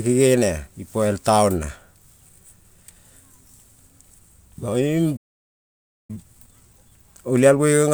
kenenea po el town a, mo to ma meng kenena po el town ko in olialmoi